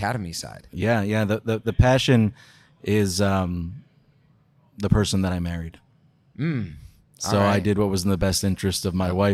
academy side. Yeah, yeah. The the, the passion is um, the person that I married. Mm. So right. I did what was in the best interest of my wife